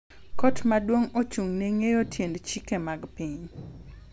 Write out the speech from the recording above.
Kot Maduong’ ochung' ne ng’eyo tiend chike mag piny.